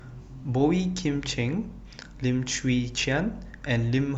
Boey Kim Cheng Lim Chwee Chian and Lim